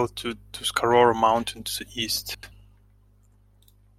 to Tuscarora Mountain to the east.